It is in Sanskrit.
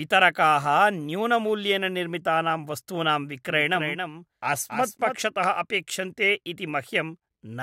वितरकाः न्यूनमूल्येन निर्मितानां वस्तूनां विक्रयणम् अस्मत्पक्षतः अपेक्षन्ते इति मह्यं न